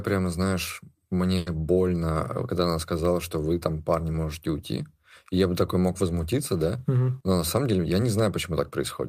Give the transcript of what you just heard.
прямо, знаешь, мне больно, когда она сказала, что вы там, парни, можете уйти. И я бы такой мог возмутиться, да. Угу. Но на самом деле я не знаю, почему так происходит.